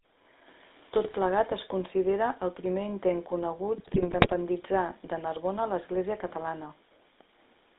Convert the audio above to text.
Tot plegat es considera el primer intent conegut d'independitzar de Narbona l'Església catalana.